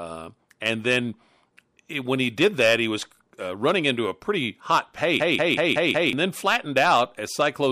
and then it, when he did that, he was running into a pretty hot pace then flattened out as Cyclone